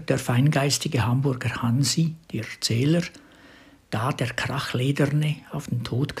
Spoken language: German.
der feingeistige Hamburger Hansi, der Erzähler, da der Krachlederne auf den